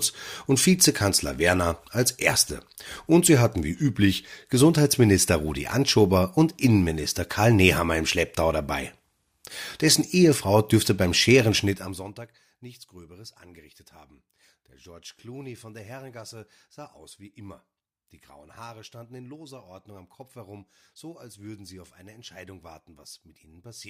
und Vizekanzler Werner als Erste. Und sie hatten wie üblich Gesundheitsminister Rudi Anschober und Innenminister Karl Nehammer im Schlepptau dabei. Dessen Ehefrau dürfte beim Scherenschnitt am Sonntag nichts Gröberes angerichtet haben. Der George Clooney von der Herrengasse sah aus wie immer. Die grauen Haare standen in loser Ordnung am Kopf herum, so als würden sie auf eine Entscheidung warten, was mit ihnen passieren